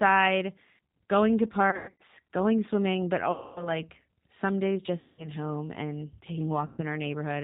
outside, going to parks, going swimming, but like some days just home and taking walks in our neighborhood